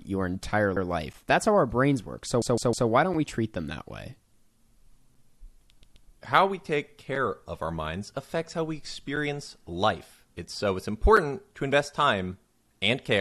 your entire life? That's how our brains work. So why don't we treat them that way? How we take care of our minds affects how we experience life. It's so it's important to invest time and